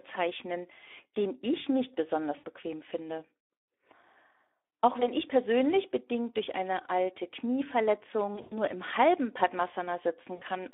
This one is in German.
bezeichnen, den ich nicht besonders bequem finde. Auch wenn ich persönlich bedingt durch eine alte Knieverletzung nur im halben Padmasana sitzen kann,